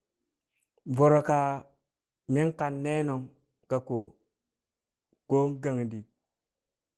voro ka min kang nenung kako kon gangdit